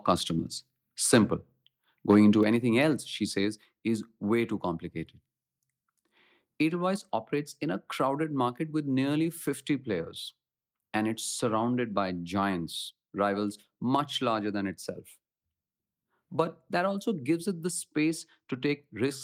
customers. Simple. Going into anything else, she says, is way too complicated. Edelweiss operates in a crowded market with nearly 50 players, and it's surrounded by giants, rivals much larger than itself but that also gives it the space to take risks